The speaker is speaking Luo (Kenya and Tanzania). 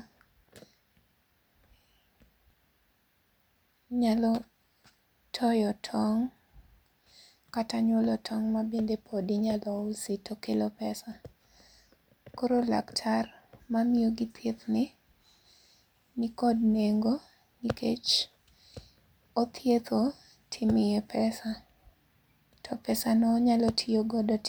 nyalo toyo tong' kata nyuolo tong' ma bende pod inyalo usi to kelo pesa. Koro laktar mamiyogi thiethni nikod nengo, nikech othietho to imiye pesa to pesa no onyalo